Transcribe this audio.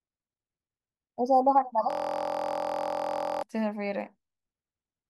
O sea, los animales se refiere.